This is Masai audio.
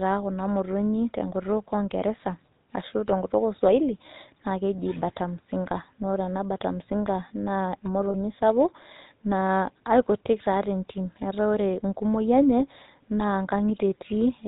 taa kuna motonyi tenkutuk ongeresa, ashu tenkutuk oswaili, na keji bata mzinga. Na ore ena bata mzinga, naa emotonyi sapuk, naa akutik taa tentim. Etaa ore enkumoyu enye, naa nkang'itie etii,